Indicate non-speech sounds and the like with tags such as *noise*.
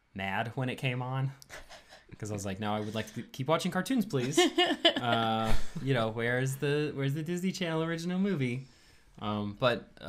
mad when it came on. because *laughs* I was like, no, I would like to keep watching cartoons, please. *laughs* uh, you know, where's the where's the Disney Channel original movie? Um, but